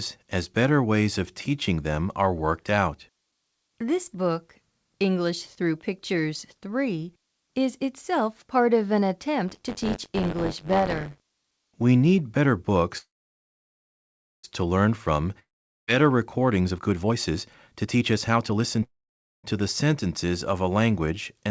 as better ways of teaching them are worked out. This book, English Through Pictures 3, is itself part of an attempt to teach English better. We need better books to learn from better recordings of good voices to teach us how to listen to the sentences of a language